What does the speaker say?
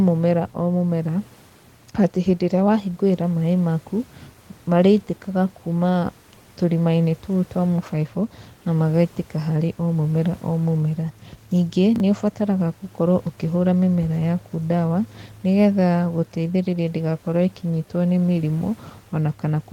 mũmera o mũmera, atĩ hĩndĩ ĩrĩa wahingũrĩra maĩ maku, marĩitĩkaga kuuma tũrima-inĩ tũu twa mũbaibũ, na magaitĩka harĩ o mũmera o mũmera, ningĩ nĩ ũbataraga gũkorwo ũkĩhũra mĩmera yaku ndawa, nĩgetha gũteithĩrĩra ndĩgakorwo ĩkĩnyitwo nĩ mĩrimũ, ona kana